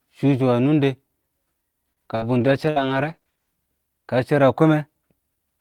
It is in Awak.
shɪtʊ ə nʊngdɛ, ə bʊttʊ ə shərɛ ə nyərɛ, kə ə shərɪ ə kɔmɛ,